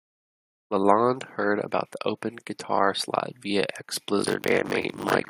LaLonde heard about the open guitar slot via ex-Blizzard bandmate Mike